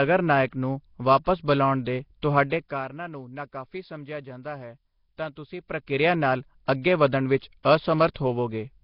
ਨਗਰ ਨਾਇਕ ਨੂੰ ਵਾਪਸ ਬੁਲਾਉਣ ਦੇ ਤੁਹਾਡੇ ਕਾਰਨਾਂ ਨੂੰ ਨਾਕਾਫ਼ੀ ਸਮਝਿਆ ਜਾਂਦਾ ਹੈ, ਤਾਂ ਤੁਸੀਂ ਪ੍ਰਕਿਰਿਆ ਨਾਲ ਅੱਗੇ ਵਧਣ ਵਿੱਚ ਅਸਮਰੱਥ ਹੋਵੋਗੇ।